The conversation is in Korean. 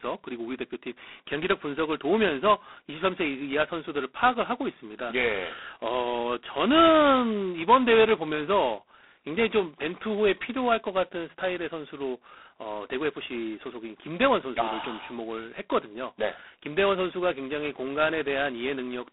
분석 그리고 우리 대표팀 경기력 분석을 도우면서 23세 이하 선수들을 파악을 하고 있습니다. 예. 어 저는 이번 대회를 보면서 굉장히 좀 벤투호에 필요할 것 같은 스타일의 선수로 어, 대구 FC 소속인 김대원 선수를 아. 좀 주목을 했거든요. 네. 김대원 선수가 굉장히 공간에 대한 이해 능력도